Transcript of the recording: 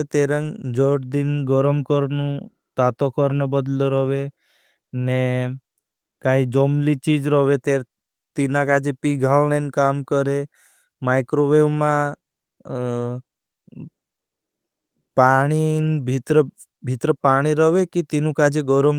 तेरंग जड़ दिन गरम करनु तातो करन बदल रवे। ने काई जमली चीज रवे तेर तीना काजे पिघालनेन काम करे माईक्रोवेवमा भीतर पानी रवे की तीनु काजे गरम